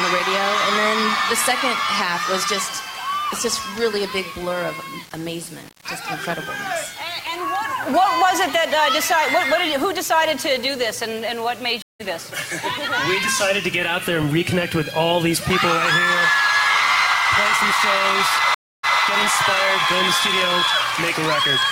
the radio. And then the second half was just it's just really a big blur of amazement, just incredibleness. And, and what, what was it that uh, decided, what, what who decided to do this and, and what made this? we decided to get out there and reconnect with all these people right here, play some shows, get inspired, go in the studio, make a record.